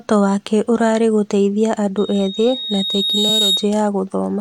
wake ũrarĩ gũteithia andũ ethĩ na tekinoronjĩ ya gũthoma.